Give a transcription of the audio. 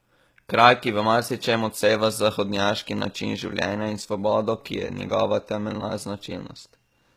Kraj, ki v marsičem odseva zahodnjaški način življenja in svobodo, ki je njegova temeljna značilnost.